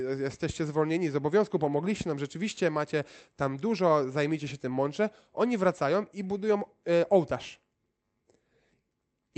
jesteście zwolnieni z obowiązku, pomogliście nam rzeczywiście, macie tam dużo, zajmijcie się tym mącze. Oni wracają i budują e, ołtarz.